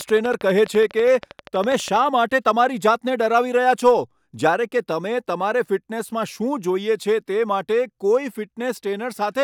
trainer કહે છે કે, તમે શા માટે તમારી જાતને ડરાવી રહ્યા છો જ્યારે કે તમે તમારે ફિટનેસમાં શું જોઈએ છે તે માટે કોઈ ફિટનેસ ટ્રેનર સાથે